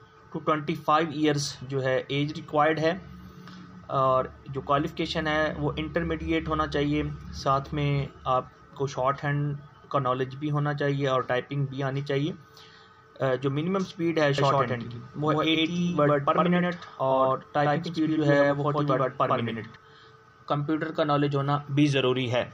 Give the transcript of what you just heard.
to twenty five years जो है as required है और जो क्वालिफ़िकेशन है वो इंटरमीडिएट होना चाहिए साथ में आप को शॉर्ट हैंड का नॉलेज भी होना चाहिए और टाइपिंग भी आनी चाहिए जो मिनिमम स्पीड है शॉर्ट हैंड की वो है एटी वर्ड पर मिनट और टाइपिंग स्पीड जो है वो forty word per minute computer का नॉलेज होना भी ज़रूरी है